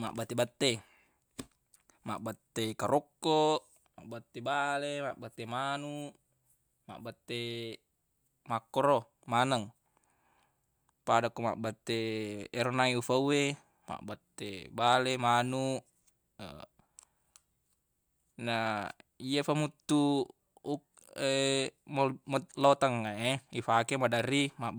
mabbette-bette mabbette karoppoq mabbette bale mabbette manuq mabbette makkoro maneng pada ko mabbette ero onnang ufau we mabbette bale manuq na ye famuttu u- mol- lo tengnga e ifake maderri